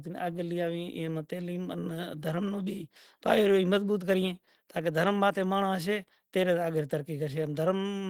دن آگل لی آوی ایما تیلیم ان دھرم نو بھی پاہیو رے اے مضبوط کریئے کہ دھرم ماتے ماڑن ھشے تیرے آگے ترقی کرشے تے دھرم